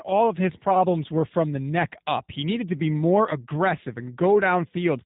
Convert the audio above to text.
all of his problems were from the neck up. He needed to be more aggressive and go downfield